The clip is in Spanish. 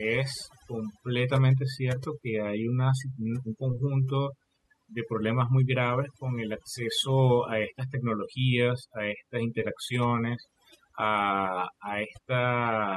es completamente cierto que hay una, si- un conjunto de problemas muy graves con el acceso a estas tecnologías, a estas interacciones, a, a estas,